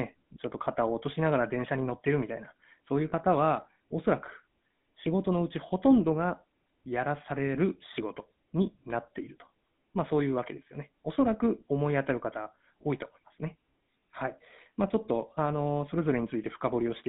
ね、ちょっと肩を落としながら電車に乗ってるみたいな、そういう方は、おそらく仕事のうちほとんどがやらされる仕事になっていると。まあそういうわけですよね。おそらく思い当たる方多いと思いますね。はい。まあちょっと、あの、それぞれについて深掘りをして